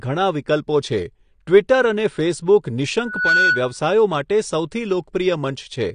ઘણા વિકલ્પો છે, ટ્વિટર અને ફેસબુક નિઃશંકપણે વ્યવસાયો માટે સૌથી લોકપ્રિય મંચ છે.